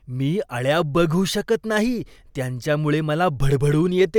मी अळ्या बघू शकत नाही, त्यांच्यामुळे मला भडभडून येते.